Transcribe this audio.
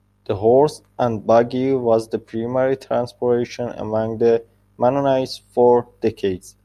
The horse and buggy was the primary transportation among the Mennonites for decades.